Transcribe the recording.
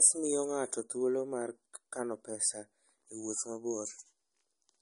miyo ng'ato thuolo mar kano pesa e wuoth mabor.